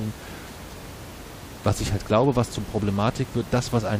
Was ich halt glaube, was zur Problematik wird, das, was eigentlich